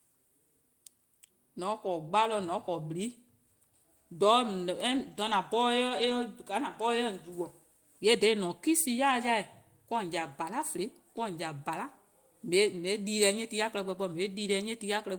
:Mor :on 'ble 'gbalor :on 'ble :blii', :ka :an 'bhorn-a eh 'ye-a :on yubo:, :yee' dha :an-a' kitchen ybei'-a 'yor-eh 'do :on :ya :bhala' fluh+, "on :ya :bhala 'de :on 'ye eh dii-deh 'nyi ti-a klehkpeh bo, :on 'ye eh dii-deh 'nyi ti-a klehkpeh